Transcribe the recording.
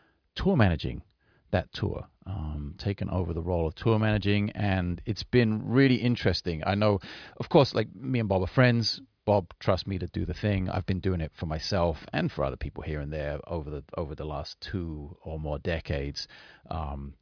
tour managing that tour, um, taken over the role of tour managing, and it's been really interesting. I know, of course, like me and Bob are friends. Bob, trust me to do the thing. I've been doing it for myself and for other people here and there over the over the last two or more decades. Um,